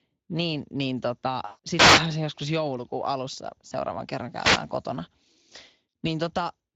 Niin, niin tota, sit mä pääsin joskus joulukuun alussa seuraavan kerran käymään kotona. Niin tota,